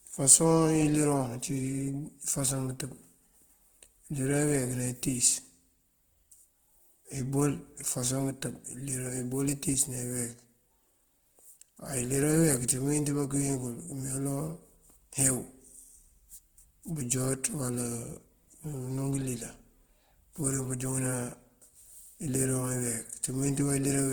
ifasoŋ iliroŋ ací ngëfasoŋ intëb: iliroŋ iyeek ná intíis. Ebol ngëfasoŋ ngëtëb: ebol intíis ná iyeek. Ay iliroŋ iyeek ţí mëwín ţí bá këwín kël meeno neewú bënjuwáaţ awala oloŋ ulilan purir yun pënjúŋëna iliroŋ iyeek. Ţí mëwín ţíba iliroŋ